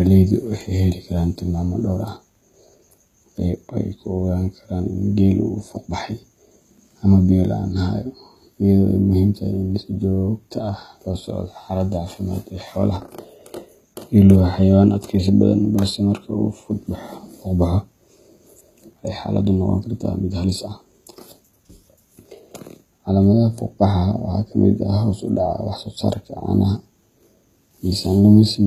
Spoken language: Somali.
Beeraleydu waxay heli karaan tilmaamo dhowr ah oo ay ku ogaan karaan in geelu uu fuuqbaxay ama biyo la’aan hayo, iyadoo ay muhiim tahay in si joogto ah loo la socdo xaaladda caafimaad ee xoolaha. Geelu waa xayawaan adkaysi badan, balse marka uu fuuqbaxo, waxay xaaladdu noqon kartaa mid halis ah. Calaamadaha fuuqbaxa waxaa ka mid ah hoos u dhaca wax-soosaarka caanaha, miisaan lumis,